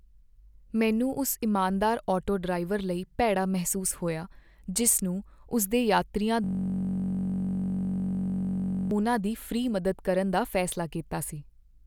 ਮੈਨੂੰ ਉਸ ਇਮਾਨਦਾਰ ਆਟੋ ਡਰਾਈਵਰ ਲਈ ਭੈੜਾ ਮਹਿਸੂਸ ਹੋਇਆ, ਜਿਸ ਨੂੰ ਉਸ ਦੇ ਯਾਤਰੀਆਂ ਉਨ੍ਹਾਂ ਦੀ ਫ੍ਰੀ ਮਦਦ ਕਰਨ ਦਾ ਫੈਸਲਾ ਕੀਤਾ ਸੀ।